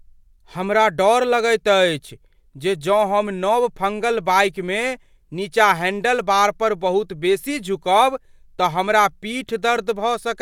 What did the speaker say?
हमरा डर अछि जे जँ हम नव फंगल बाइकमे नीचा हैंडलबार पर बहुत बेसी झुकब तऽ हमरा पीठदर्द भऽ